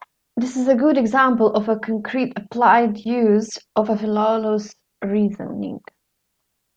This is a good example of a concrete applied use of Philolaus' reasoning.